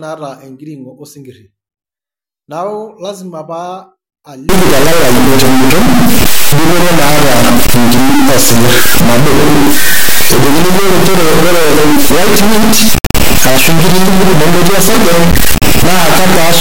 naata enkiring'o osinkiri. neeku lazima pee aliki telalai o te nguton dupoto naa inkiri oosinkir, nabo ejokini iyiook inchere, ore white meat, arashu inkiri nemetii osarge ,naa kepaasha